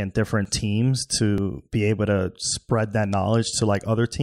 and different teams to be able to spread that knowledge to like other teams